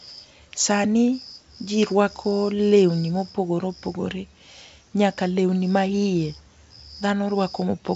Sani ji rwako lewni ma opogore opogore nyaka lewni ma iye dhano rwako mo